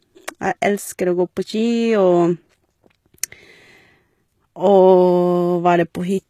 Jeg elsker å gå på ski og og være på